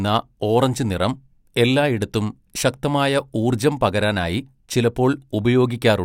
Orange നിറം എല്ലായിടത്തും ശക്തമായ ഊർജ്ജം പകരാനായി ചിലപ്പോൾ ഉപയോഗിക്കാറുണ്ട്.